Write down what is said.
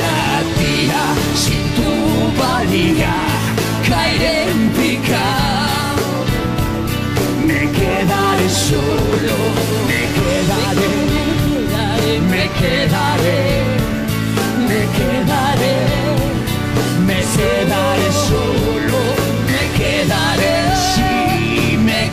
tía, sin tu valía caeré en picado. Me quedaré solo, me me quedaré. Me quedaré